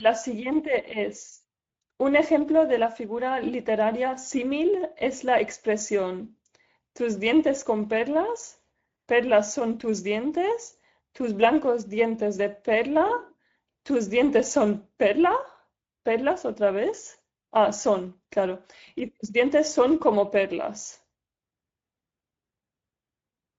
la siguiente es, un ejemplo de la figura literaria símil es la expresión, tus dientes con perlas, perlas son tus dientes, tus blancos dientes de perla, tus dientes son perla, perlas otra vez, ah, son, claro, y tus dientes son como perlas.